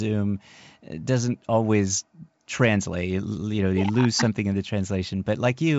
Zoom uh, doesn't always translate. You know, you yeah. lose something in the translation. But like you,